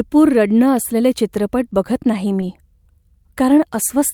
भरपूर रडणं असलेले चित्रपट बघत नाही मी कारण अस्वस्थ